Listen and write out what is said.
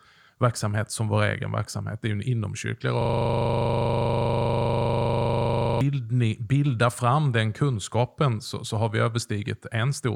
verksamhet som vår egen verksamhet. Det är ju en inomkyrklig rörelse. bildni, bilda fram den kunskapen så, så har vi överstigit en stor